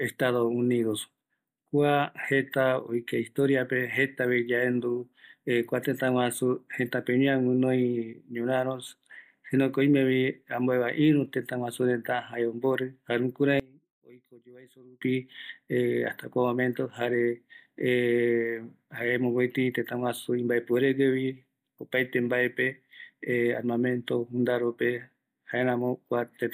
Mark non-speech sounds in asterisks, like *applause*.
Estados Unidos, kua jeta oike historiape jeta vi yaendu *hesitation* kua tetaguasu, jetapeñoi gunoi ñoraros si no que oime vi ambueva iru tetaguasu reta jae ombori, jare jukurei oiko yovaiso rupi *hesitation* hasta kua momento jare *hesitation* mopeti tetaguasu imbaepuerevi opaete mbaepevi *hesitation* armamento, junadrope, jaeramo kua